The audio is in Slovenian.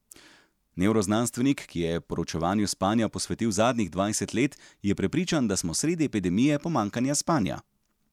Nevroznanstvenik, ki je proučevanju spanja posvetil zadnjih dvajset let, je prepričan, da smo sredi epidemije pomanjkanja spanja.